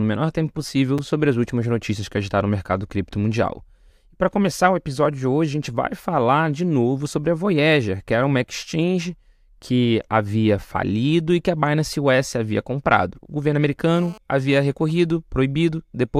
menor tempo possível sobre as últimas notícias que agitaram o mercado cripto mundial. Para começar o episódio de hoje, a gente vai falar de novo sobre a Voyager, que era uma exchange que havia falido e que a Binance US havia comprado. O governo americano havia recorrido, proibido, depois